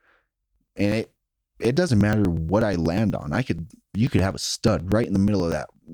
and it, it doesn't matter what I land on. I could you could have a stud right in the middle of that